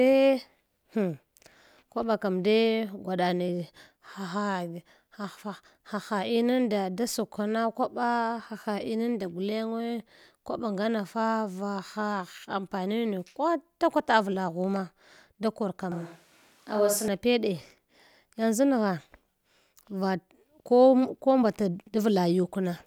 De kwaba ka dui gwaɗa naya ha hage haf huh ha ha inu nda da sakw kana kwaɓa haha inada gulenge kwaba ngama fa va haha ampaniyunda kwata kwata avlaghuma da kor kama awasna peɗe yanʒu ngha vaɗko ko mbata dawla yukna